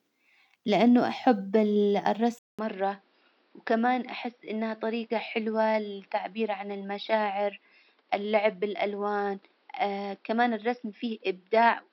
لإنه أحب ال- الرسم مرة، وكمان أحس إنها طريجة حلوة للتعبير عن المشاعر، اللعب بالألوان كمان الرسم فيه إبداع